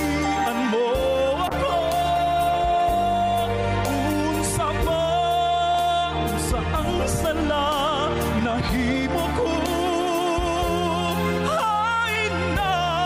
Oh,